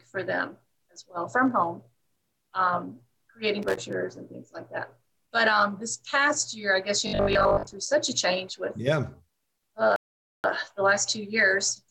for them as well from home, um, creating brochures and things like that. But um, this past year, I guess, you know, we all went through such a change with yeah. Uh, the last two years,